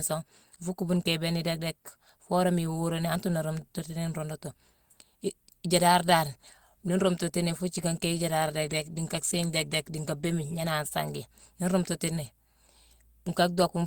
song, nfuu kuubune nkéye ibééna déck-déck foo worama iwuuruni antere nlaa rumtatini nruundtu. I-jaadar dan nii nrumtatina nfuu jiické nkéye jaadar déck-déck, dii nka séégne déck-déck, dii nka béémine gnééné an sangi. Nii nrumtatini nka dhock